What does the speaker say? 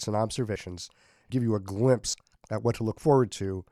and observations, give you a glimpse at what to look forward to